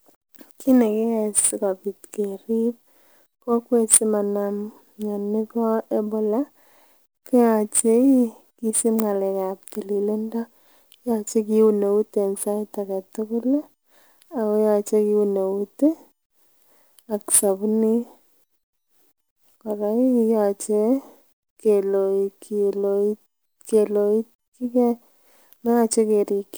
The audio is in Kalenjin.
Kit nekiyoe sikobit kerib kokwet simanam mionibo Ebola koyoche ih kisib ng'alek ab tililindo yoche kiun eut en sait aketugul ih akoyoche kiun eut ih ak sobunit ako ih yoche keloityigee,